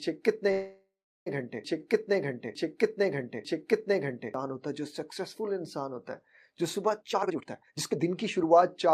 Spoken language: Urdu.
پیچھے انسان ہوتا ہے جو سکسیسفل انسان ہوتا ہے جو صبح چار بجے اٹھتا ہے جس کے دن کی شروعات چار